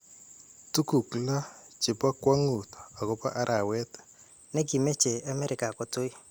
Tuguuk lo chepo kwang'uut agopo araweet negimeche amerika kotui.